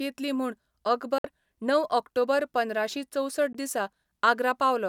येतलीं म्हूण अकबर णव ऑक्टोबर पंदराशीं चौसठ दिसा आग्रा पावलो.